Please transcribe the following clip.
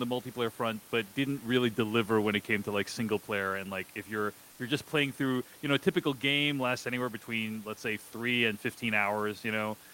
the multiplayer front, but didn't really deliver when it came to like single player and like if you're if you're just playing through you know a typical game lasts anywhere between let's say three and fifteen hours, you know,